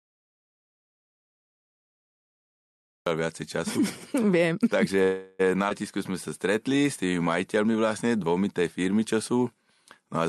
3 potreboval viacej času. Viem. Takže na letisku sme sa stretli s tými majiteľmi vlastne, dvomi tej firmy, čo sú. No a